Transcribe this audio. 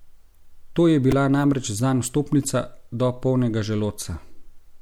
To je bila namreč zanj vstopnica do polnega želodca.